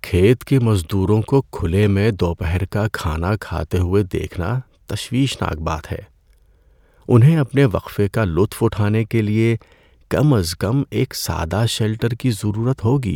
کھیت کے مزدوروں کو کھلے میں دوپہر کا کھانا کھاتے ہوئے دیکھنا تشویشناک بات ہے۔ انہیں اپنے وقفے کا لطف اٹھانے کے لیے کم از کم ایک سادہ شیلٹر کی ضرورت ہوگی۔